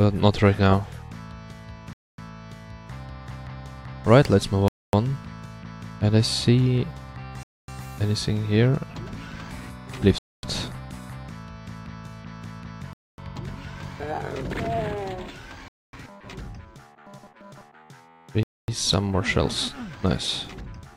but not right now. Right, let's move on. And I see anything here. Lift. Please, some more shells. Nice.